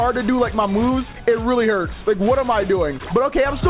hard to do like my moves, it really hurts. Like, what am I doing? But okay, I'm still